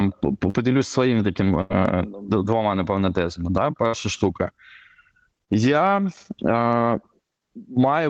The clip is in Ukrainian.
там поділюсь своїм таким е, ну, двома, напевно, тезами. Да? Перша штука. Я е, маю